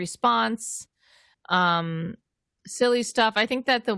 response, um, silly stuff. I think that the